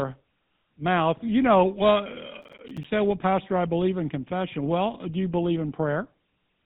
mouth. You know, well, you say, "Well, Pastor, I believe in confession." Well, do you believe in prayer?